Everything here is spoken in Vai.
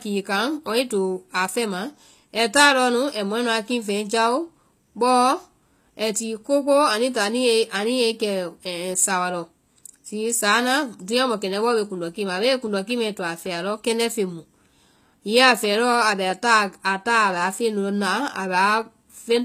kii kaŋ ɔɔ i to a fɛma, ai táa lɔɔ nu ai mɔɛ nuã keŋfeŋ nu jao, bɔɔ ai ti kokoo anuĩ táa anu yɛ i kɛ sawa lɔ. Zii sáa na dúunya mɔkɛndɛ́ bɔɔ bee kuŋndɔ kii ma, kuŋndɔ kii maã ai ya fɔ alɔ kɛndɛ́ feŋ mu. Hiŋi a fɛɛ lɔɔ a táa a bɛ a feŋɛ nu lɔŋ na, abɛ aa feŋ